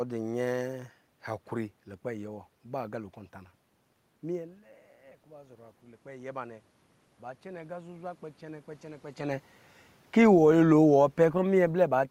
ɔdiƴɛ ukri lukpɛ yewɔ ba galo kɔ̄ tana, minyɛ lɛɛ kɔ̄ ba zɔrɔ akri lukpɛ yɛ banɛ, ba cɛnɛ ga zuzwa kpɛ cɛnɛ kpɛ cɛnɛ kiwɔ yoto wɔ pɛ kɔ minyɛ blɛ ba cɛene